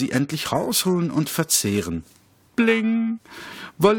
sie endlich rausholen und verzehren. Bling! Wollen